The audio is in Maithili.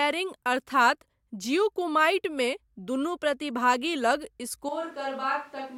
स्पैरिंग अर्थात जियु कुमाइटमे, दुनू प्रतिभागी लग स्कोर करबाक